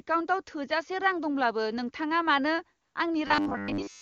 एकाउन्टाव थोजासे रां दंब्लाबो नोंथाङा मानो आंनि रां हरनायनि